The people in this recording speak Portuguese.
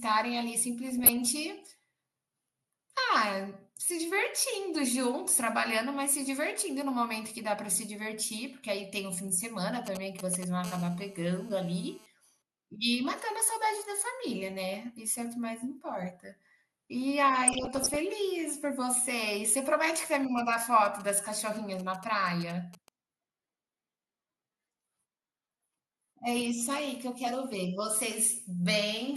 estarem ali simplesmente, ah, se divertindo juntos, trabalhando, mas se divertindo no momento que dá para se divertir, porque aí tem o fim de semana também que vocês vão acabar pegando ali, e matando a saudade da família, né, isso é o que mais importa. E aí, eu tô feliz por você. E você promete que vai me mandar foto das cachorrinhas na praia? É isso aí que eu quero ver. Vocês bem